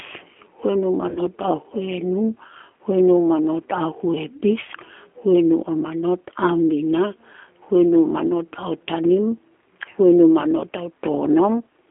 huenu manot ao huenu, huenu manot au huepis, huenu manot ao nina, huenu manot ai tanim, huenu manot ao tonom,